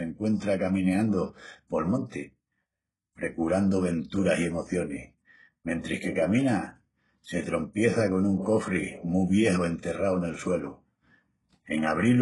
s'encuentra camineandu pol monti, precurandu venturas i emocionis. Mentris que camina, se trompieça con un cofri mu vieju enterrau nel suelu. En abrí-lu,